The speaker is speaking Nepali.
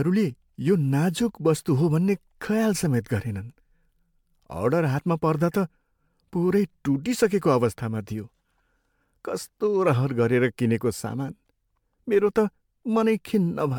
उनीहरूले यो नाजुक वस्तु हो भन्ने ख्याल समेत गरेनन्। अर्ड हातमा पर्दा त पुरै टुटिसकेको अवस्थामा थियो। कस्तो रहर गरेर किनेको सामान, मेरो त मनै खिन्न